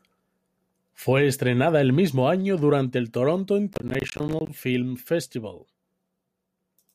Fue estrenada el mismo año durante el Toronto International Film Festival.